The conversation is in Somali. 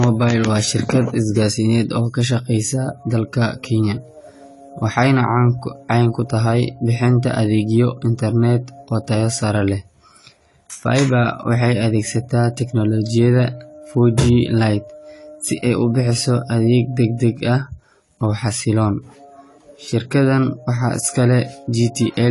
Mobile waa shirkad isgaarsiineed oo ka shaqeysa dalka Kenya, waxayna caan ku tahay bixinta adeegyo internet oo tayo sare leh. Faiba waxay adeegsataa tiknoolajiyadda 4G LTE si ay u bixiso adeeg degdeg ah oo xasilloon. Shirkaddan waxaa iska leh JTL